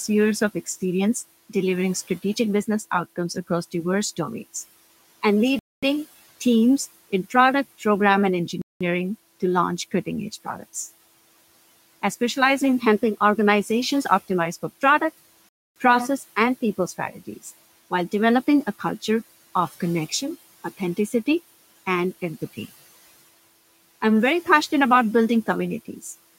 years of experience delivering strategic business outcomes across diverse domains and leading teams in product, program, and engineering to launch cutting edge products. I specialize in helping organizations optimize for product, process, and people strategies while developing a culture of connection, authenticity, and empathy. I'm very passionate about building communities